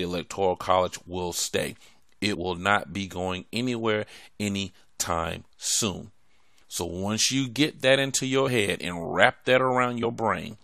electoral college will stay. It will not be going anywhere anytime soon. So once you get that into your head and wrap that around your brain,